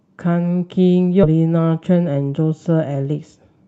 Kam Kee Lina Chiam and Joseph Elias